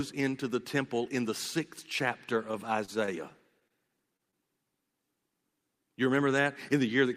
into the temple in the sixth chapter of Isaiah. You remember that? In the year that